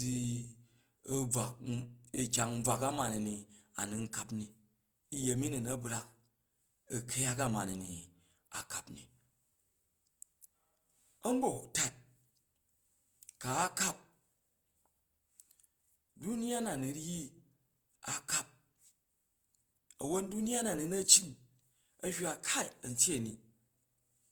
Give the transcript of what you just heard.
byyi kyang nbwak ma ni ni anu nkap ni uyemi nu na brang u̱ ku̱yak a mani ni a kap ni a̱nbatat, ku a kap duniya na nu ryyi a kap a̱won duniyana na na un a̱ hywa kai a̱tyeni,